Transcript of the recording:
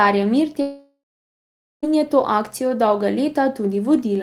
Darja Mirt in je to akcijo dolga leta tudi vodila.